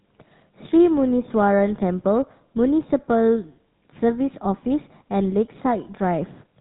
Sri Muneeswaran Temple Municipal Services Office and Lakeside Drive